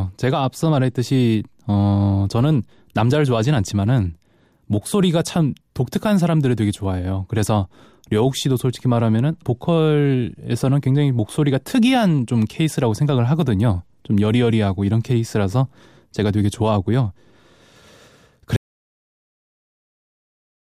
제가 앞서 말했듯이 어, 저는 남자를 좋아하진 않지만은 목소리가 참 독특한 사람들을 되게 좋아해요. 그래서 려욱 씨도 솔직히 말하면은 보컬에서는 굉장히 목소리가 특이한 좀 케이스라고 생각을 하거든요. 좀 여리여리하고 이런 케이스라서 제가 되게 좋아하고요.